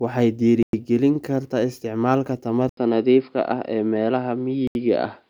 Waxay dhiirigelin kartaa isticmaalka tamarta nadiifka ah ee meelaha miyiga ah.